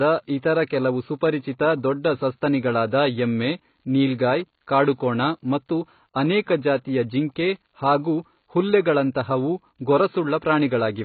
ಇತರ ಕೆಲವು ಸುಪರಿಚಿತ ದೊಡ್ಡ ಸಸ್ತನಿಗಳಾದ ಎಮ್ಮೆ, ನೀಲ್ಗಾಯ್, ಕಾಡುಕೋಣ ಮತ್ತು ಅನೇಕ ಜಾತಿಯ ಜಿಂಕೆ ಹಾಗೂ ಹುಲ್ಲೆಗಳಂತಹವು ಗೊರಸುಳ್ಳ ಪ್ರಾಣಿಗಳಾಗಿವೆ.